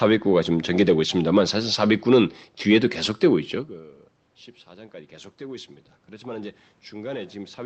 삽입구가 지금 전개되고 있습니다만 사실 삽입구는 뒤에도 계속되고 있죠. 그 14장까지 계속되고 있습니다. 그렇지만 이제 중간에 지금 삽입구가